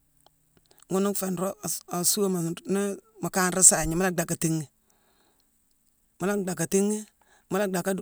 ghune nféé nruu-a-asu-a suuama-nru-nii mu kanra sayigna, mu la dackatine ghi. Mu la dackatine ghi, mu la